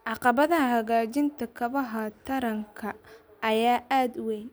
Caqabadaha hagaajinta kaabayaasha taranka ayaa aad u weyn.